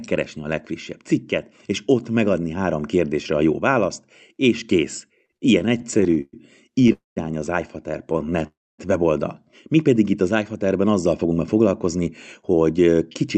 megkeresni a legfrissebb cikket, és ott megadni három kérdésre a jó választ, és kész. Ilyen egyszerű, irány az iFater.net weboldal. Mi pedig itt az iFaterben azzal fogunk ma foglalkozni, hogy kicsit